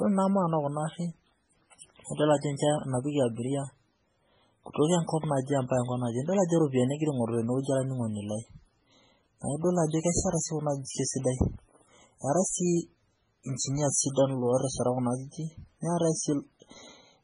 Yiolo naa maana ookuna arrin, naa idol ajo ninche enapikie abiria, kutoka enkop naje ambaka enkop naje, nidol ajo iropiyani ekirae aingorru tenewoji olaininingoni lai. Naa idol ajo kesheta sii kuna ajijik esidai. Eetae sii engineers sidan ootesheta kuna ajijik, neetae sii